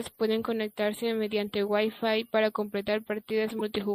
pueden conectarse mediante WiFi para completar partidas multijugador.